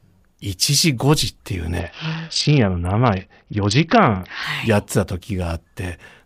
1時5時っていうね、深夜の名前4時間やってた時があって、はい